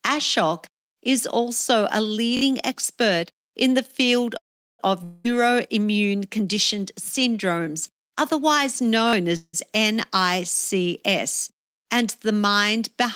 Ashok is also a leading expert in the field of neuroimmune conditioned syndromes, otherwise known as NICS, and the mind